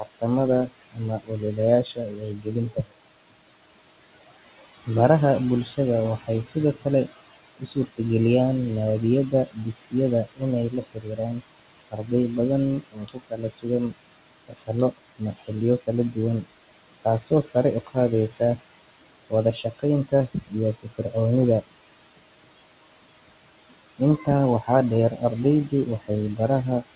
tartamada ama ololeyaasha wacyigelinta. Baraha bulshada waxay sidoo kale u suurtageliyaan naadiyada dugsiyada inay la xiriiraan arday badan oo ku kala sugan fasallo ama xilliyo kala duwan, taasoo sare u qaadaysa wada shaqeynta iyo firfircoonida. Intaa waxaa dheer, ardaydu waxay barahaas